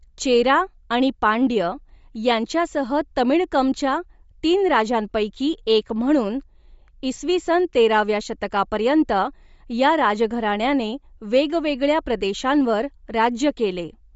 चेरा आणि पांड्य यांच्यासह तमिळकमच्या तीन राजांपैकी एक म्हणून, इ.स. तेराव्या शतकापर्यंत या राजघराण्याने वेगवेगळ्या प्रदेशांवर राज्य केले.